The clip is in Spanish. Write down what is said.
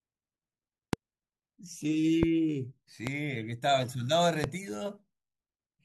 sí, Sí, el que estaba el soldado derretido,